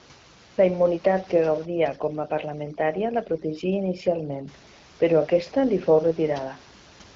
La immunitat que gaudia com a parlamentària la protegí inicialment, però aquesta li fou retirada.